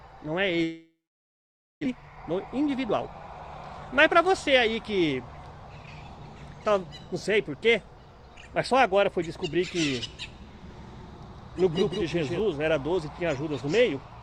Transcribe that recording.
Não é eles, no individual. Mas para você aí que tá, não sei porquê, mas só agora foi descobrir que no grupo de Jesus, né, era 12, tinha Judas no meio,